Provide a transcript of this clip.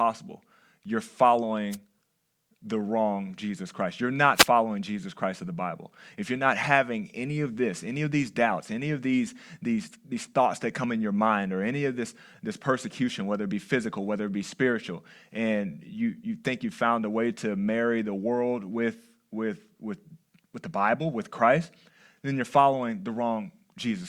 possible you're following the wrong Jesus Christ. You're not following Jesus Christ of the Bible. If you're not having any of this, any of these doubts, any of these these these thoughts that come in your mind or any of this this persecution, whether it be physical, whether it be spiritual, and you you think you found a way to marry the world with with with with the Bible, with Christ, then you're following the wrong Jesus